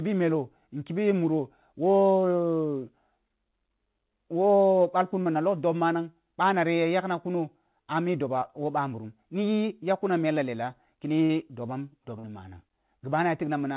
melo nkibi muro woh woh ɓal kuno na log dob manag bana ri ya yagna kuno ami dobo woh ba nburun ni yi yak kunam mela lela kiniyi doman doɓn. Manang ghi bana ya tigna minam